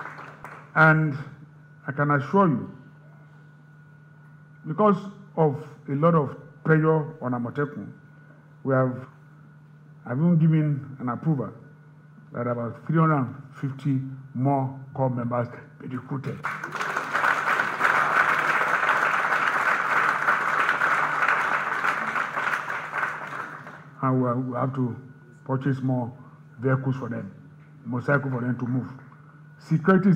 and I can assure you, because of a lot of pressure on Amotekun, we have I've even given an approval that about 350 more corps members be recruited. and we have to purchase more vehicles for them, motorcycle for them to move. Security is